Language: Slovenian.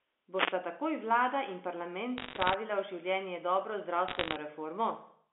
Bosta takoj vlada in parlament spravila v življenje dobro zdravstveno reformo?